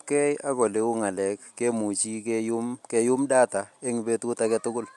ak oleu ng'alek, kemuchi keyuum data eng betut age tugul